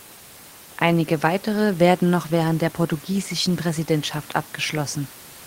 Einige weitere werden noch während der portugiesischen Präsidentschaft abgeschlossen.